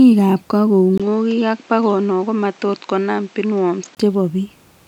ab ko kouu ngokik ak bakonok komatot konam pinworms chebo biik